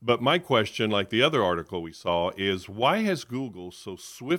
But my question, like the other article we saw, is why has Google so swiftly